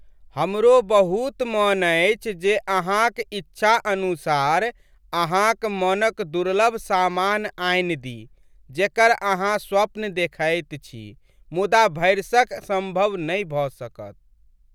हमरो बहुत मन अछि जे अहाँक इच्छा अनुसार अहाँक मनक दुर्लभ सामान आनि दी जेकर अहाँ स्वप्न देखैत छी मुदा भरिसक संभव नहि भऽ सकत।